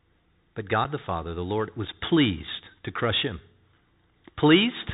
But God the Father, the Lord, was pleased to crush him. Pleased?